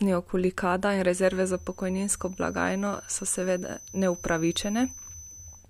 okoli Kada in rezerve za pokojninsko blagajno, so seveda neupravičene.